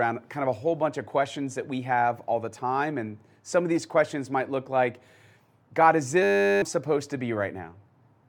around kind of a whole bunch of questions that we have all the time. And some of these questions might look like God, is this supposed to be right now?